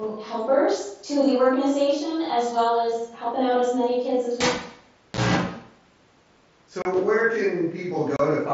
helpers to the organization as well as helping out as many kids as we So, where can people go to find